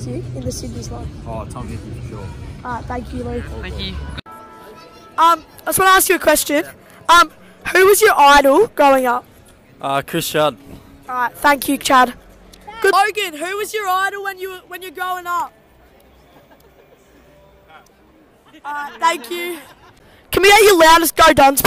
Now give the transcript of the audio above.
music in the Sydney's life? Oh, Tom Hickey for sure. Alright, uh, thank you, Lee. Thank you. Um, I just want to ask you a question. Um, who was your idol growing up? Uh, Chris Chad. Alright, thank you, Chad. Good. Logan, who was your idol when you were, when you're growing up? Alright, uh, thank you. Can we get your loudest go dons,